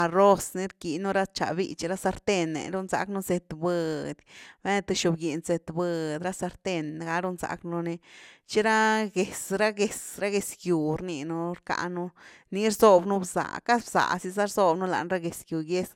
arroz ni rquinu ra ncha bitchy, ra sarten’e runzacknu zëtbudy, velna th xobginy z*etbudy ra sarten ga run zack nú ni tchi ragez-ragez gyw rninu rcanu, ni rzob nú bza casi bzá sisa rzob nú lany ra gez gyu gy,